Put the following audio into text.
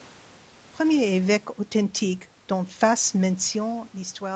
Premier évêque authentique dont fasse mention l'histoire